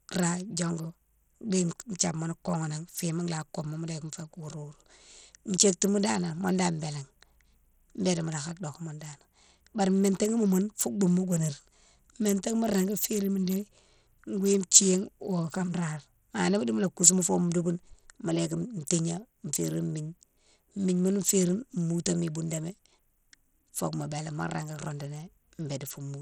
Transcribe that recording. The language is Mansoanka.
ra diongou déye thibma koughanan fima la kobe mi mola yike fo kourou, thioutou danan, mounne dane bélé, bélé mola ka doké mounne dane, bari mintéghima mounne fou bouma go nérine, mintéghima régui férine gouille thiene oh ka rare ma nimo di mola kousimi fo douboune mola yike tigné férine migne, migne ghounne ferine moutoma boudami fo mo bélami mo fé régui roudoughi bé difo